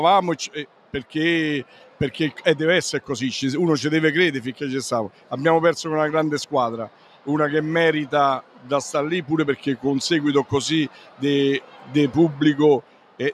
credevamo eh, perché, perché eh, deve essere così, uno ci deve credere finché ci stiamo. Abbiamo perso con una grande squadra, una che merita da star lì pure perché con seguito così del pubblico eh,